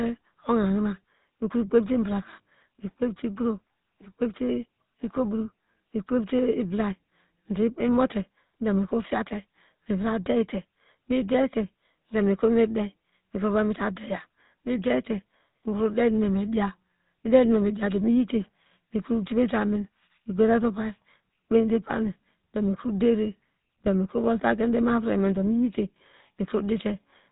ibraka imute dome tiate me vradete midiate, mekro me demevra daye medete mede inum nu meme diya miyite mikrodite